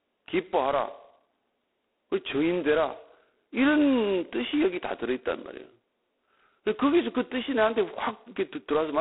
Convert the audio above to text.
기뻐하라, 정인되라. 이런 뜻이 여기 다 들어있단 말이에요. 거기서 그 뜻이 나한테 확 이렇게 들어와서